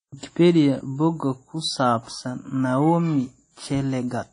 wikipedia bogga ku saabsan naomi chelagat